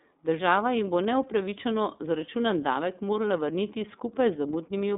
Država jim bo neupravičeno zaračunan davek morala vrniti skupaj z zamudnimi